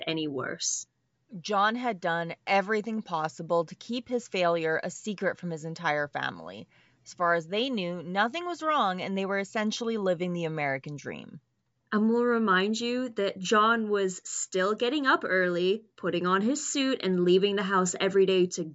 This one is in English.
any worse. John had done everything possible to keep his failure a secret from his entire family. As far as they knew, nothing was wrong, and they were essentially living the American dream. And we'll remind you that John was still getting up early, putting on his suit, and leaving the house every day to